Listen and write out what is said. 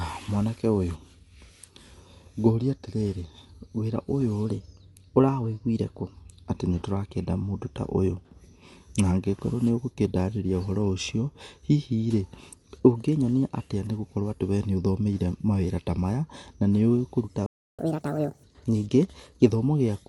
mwanake ũyũ, ngũrie atĩrĩrĩ wĩra ũyũ rĩ ũrawũĩgũĩre kũ atĩ nĩtũrakĩenda mũndũ ta ũyũ na ngĩkorwo nĩ ũgũkĩndarĩria ũhoro ũcio hihi rĩ ũngĩnyonĩa atĩa nĩgũkorwo nĩ ũthomeire mawĩra ta maya na nĩ ũĩ kũrũta wĩra ta ũyũ nĩ ngĩ gĩthomo gĩakũ